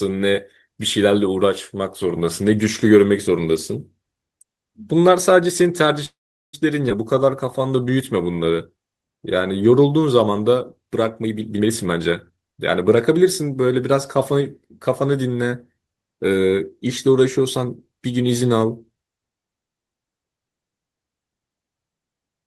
ne bir şeylerle uğraşmak zorundasın, ne güçlü görünmek zorundasın. Bunlar sadece senin tercihlerin yani. Bu kadar kafanda büyütme bunları. Yani yorulduğun zaman da bırakmayı bil- bilmelisin bence. Yani bırakabilirsin böyle biraz kafanı kafanı dinle. Ee, işle uğraşıyorsan bir gün izin al.